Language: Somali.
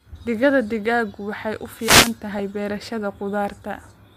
Digada digaagu waxay u fiican tahay beerashada khudaarta